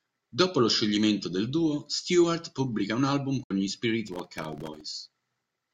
Dopo lo scioglimento del duo, Stewart pubblica un album con gli Spiritual Cowboys.